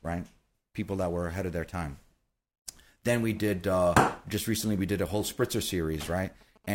right? People that were ahead of their time. Then we did uh, just recently we did a whole spritzer series, right?